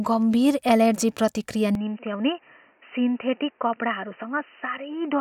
गम्भीर एलर्जी प्रतिक्रिया निम्त्याउने सिन्थेटिक कपडाहरूसँग साह्रै